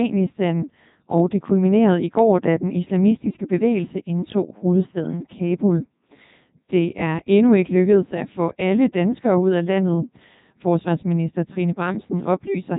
Afghanistan, og det kulminerede i går, da den islamistiske bevægelse indtog hovedstaden Kabul. Det er endnu ikke lykkedes at få alle danskere ud af landet. Forsvarsminister Trine Bremsen oplyser